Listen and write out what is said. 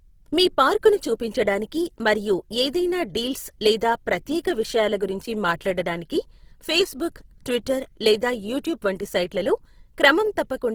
మీ పార్కును చూపించడానికి మరియు ఏదైనా డీల్స్ లేదా ప్రత్యేక విషయాల గురించి మాట్లాడటానికి ఫేస్బుక్, ట్విట్టర్ లేదా యూట్యూబ్ వంటి సైట్లలో క్రమం తప్పకుండా